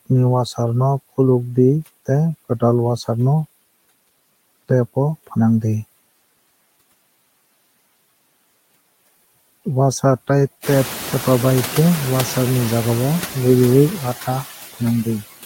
ni wahser no khwlwkdi tei kwtal washer no tap o fwnangdi. Washer tei tap thepabai khe washer ni jagao guriwui atha fwnangdi.